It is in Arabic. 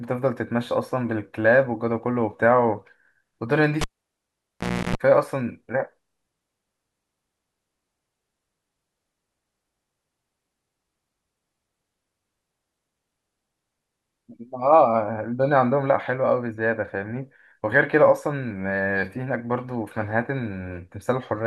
بتفضل تتمشى اصلا بالكلاب والجو ده كله وبتاع والدنيا نضيفة كفاية أصلا لا آه الدنيا عندهم لا حلوة أوي بزيادة فاهمني وغير كده أصلا آه، في هناك برضو في منهاتن تمثال الحرية